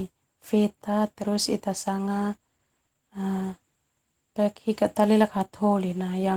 feta terus ita sanga ita tahik talelak hataholi nah